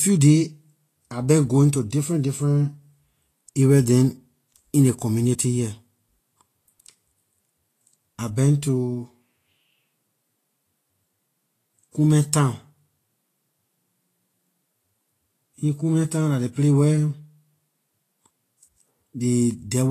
few days I been going to different different area dem in ley community here I been to kumeh town in kumeh town dah ley place where ley devil